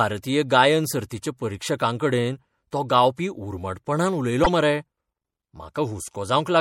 भारतीय गायन सर्तीच्या परीक्षकांकडेन तो गावपी उर्मटपणान उलयलो मरे, म्हाका हुस्को जावंक